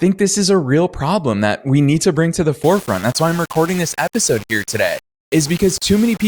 think this is a real problem that we need to bring to the forefront. That's why I'm recording this episode here today is because too many